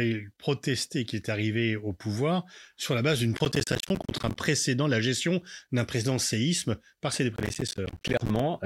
avait protesté, qu'il est arrivé au pouvoir, sur la base d'une protestation contre un précédent, la gestion d'un précédent séisme par ses prédécesseurs. Clairement,